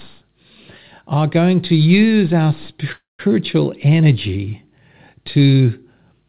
are going to use our spiritual energy to